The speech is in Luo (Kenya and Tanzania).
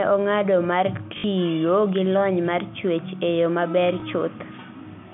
ong'ado mar tiyo gi lony mar chuech e yo maber chuth.